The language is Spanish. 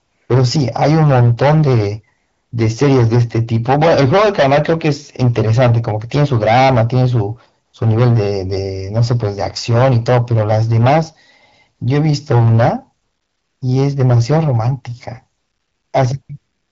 pero sí, hay un montón de, de series de este tipo. Bueno, el juego de calamar creo que es interesante, como que tiene su drama, tiene su, su nivel de, de, no sé, pues de acción y todo, pero las demás. Yo he visto una y es demasiado romántica. Así,